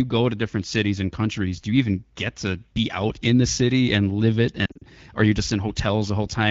you go to different cities and countries, do you even get to be out in the city and live it? And are you just in hotels the whole time